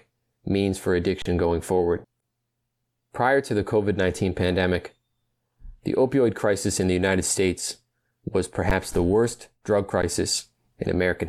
means for addiction going forward. Prior to the COVID-19 pandemic, the opioid crisis in the United States was perhaps the worst drug crisis in American